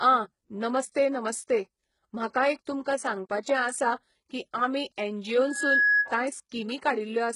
आं नमस्ते नमस्ते, म्हाका एक तुमकां सांगपाचें आसा की आमी एनजीओनसून कांय स्कीमी काडिल्ल्यो